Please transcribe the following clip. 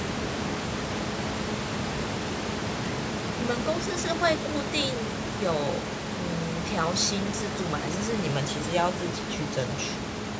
你们公司是会固定有嗯调薪制度吗？还是是你们其实要自己去争取？